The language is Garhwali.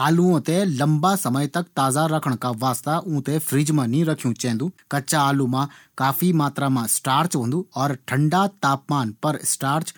मांस थें संग्रहित करन कू सबसे आसान तरीका च कि विथें फ्रीज मा रखै जौ। मांस कई महीनों तक फ्रीज़ मा सुरक्षित रै सकदू। येका अलावा दूसरु पारम्परिक